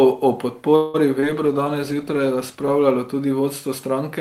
o podpori Vebru danes zjutraj razpravljalo tudi vodstvo stranke.